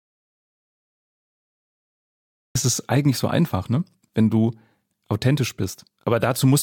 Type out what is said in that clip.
ist es eigentlich so einfach, ne? wenn du authentisch bist. Aber dazu musst